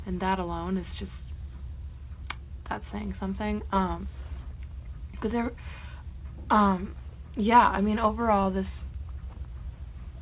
and that alone is just that's saying something. Um, but there, um, yeah, I mean overall this